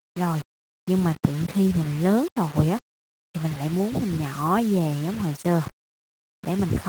Rồi, nhưng mà tiện khi mà mình lớn rồi á thì mình lại muốn mình nhỏ về giống hồi xưa để mình